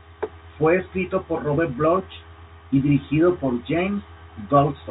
Fue escrito por Robert Bloch y dirigido por James Goldstone.